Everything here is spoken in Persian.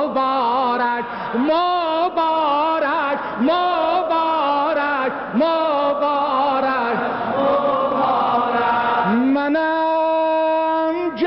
مبارک مبارک مبارک مبارک منم